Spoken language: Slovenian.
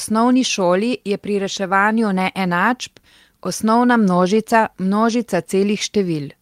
osnovni šoli je pri reševanju neenačb osnovna množica množica celih števil.